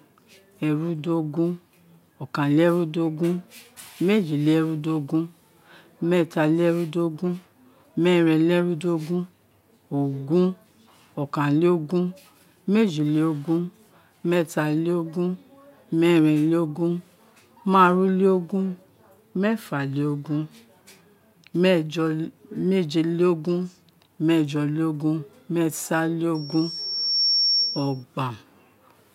erudogun-okan-le-erudogun méeji-le-ogun, meeji-le-ogun meeta-le-ogun, meeren-le-ogun maaru-le-ogun, meefa te-ogun meeje-le-ogun, meejo, te-ogun meesan-le-ogun, ogbany